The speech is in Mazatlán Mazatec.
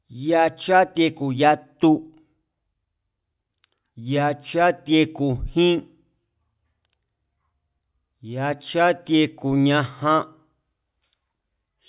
yachátie ku̱ yatu, yachátie ku̱ jin, yachátie ku̱ ñajan,